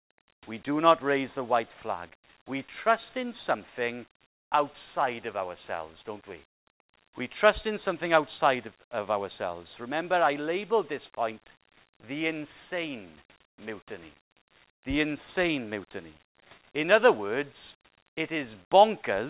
We do not raise the white flag. We trust in something outside of ourselves, don't we? We trust in something outside of, of ourselves. Remember, I labeled this point the insane mutiny. The insane mutiny. In other words, it is bonkers